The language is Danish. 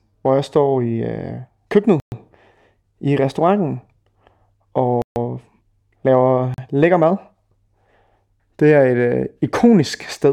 hvor jeg står i øh, køkkenet i restauranten og laver lækker mad. Det er et øh, ikonisk sted